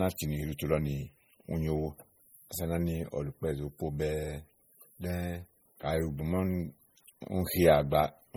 nàáa tìnì iɖutu lɔ nì unyowo ása à nàá ni ɔ̀lùkpɛ zòo po bɛ̀ɛ ɖɛ́ɛ́ kayi ìgbè màa úni hià gbàa